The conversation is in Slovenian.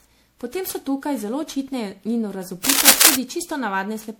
Potem so tukaj zelo očitne in razvpite tudi čisto navadne